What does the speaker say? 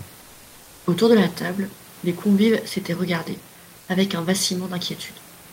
Autour de la table, les convives s’étaient regardés, avec un vacillement d’inquiétude.